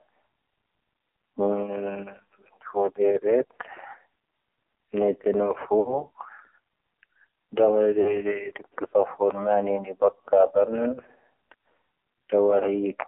ʻⵙⵓⴱⵜⵣⵉ